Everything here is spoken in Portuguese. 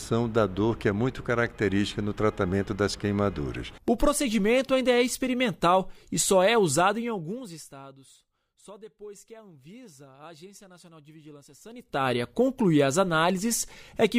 da dor que é muito característica no tratamento das queimaduras. O procedimento ainda é experimental e só é usado em alguns estados. Só depois que a Anvisa, a Agência Nacional de Vigilância Sanitária, concluir as análises, é que